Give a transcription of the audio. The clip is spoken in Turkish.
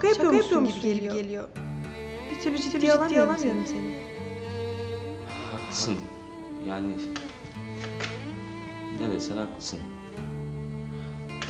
şaka yapıyormuşsun gibi geliyor. Bir türlü ciddiye alamıyorum seni haklısın. Yani ne sen haklısın.